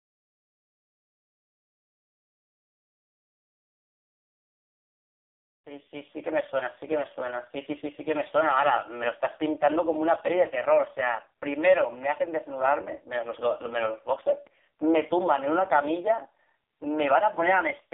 Sí, sí, sí que me suena, sí que me suena, sí, sí, sí, sí que me suena, ahora me lo estás pintando como una peli de terror, o sea, primero me hacen desnudarme, menos los, go- menos los boxers, me tumban en una camilla, me van a poner anestesia,